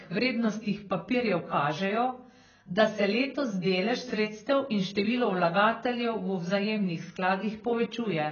vrednostnih papirjev kažejo, da se letos delež sredstev in število vlagateljev v vzajemnih skladih povečuje.